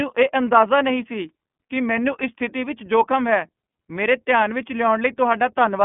ਇਹ ਅੰਦਾਜ਼ਾ ਨਹੀਂ ਸੀ ਕਿ ਮੈਨੂੰ ਇਸ ਸਥਿਤੀ ਵਿਚ ਜੋਖ਼ਮ ਹੈ। ਮੇਰੇ ਧਿਆਨ ਵਿੱਚ ਲਿਆਉਣ ਲਈ ਤੁਹਾਡਾ ਧੰਨਵਾਦ,